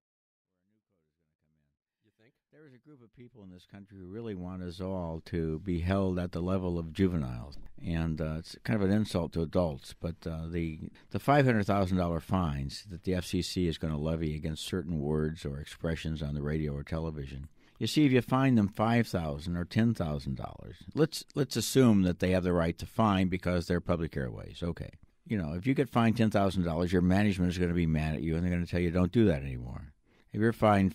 where a new code is going to come in. You think? There is a group of people in this country who really want us all to be held at the level of juveniles. And uh, it's kind of an insult to adults, but uh, the the five hundred thousand dollar fines that the FCC is going to levy against certain words or expressions on the radio or television you see, if you fine them five thousand or ten thousand dollars, let's let's assume that they have the right to fine because they're public airways. Okay, you know, if you get fined ten thousand dollars, your management is going to be mad at you, and they're going to tell you don't do that anymore. If you're fined